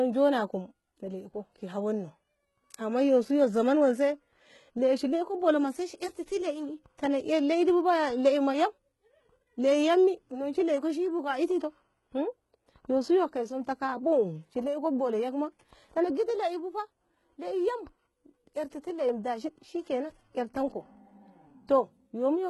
laiko ki hauwannu ey yosu lo zaman wanshe leishi ko shi ballau ma sai shi yartiti lai ma tana laidibo baya lai yam nonshi laikoshiba ka itito yusu gunta kabu shi laishe ballau yak matana gidi laibu ba lai yum ertiti lai shikenan ertanko dashi to yu muye